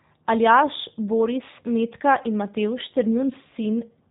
Aljaž, Boris, Metka in Matevž ter njun sin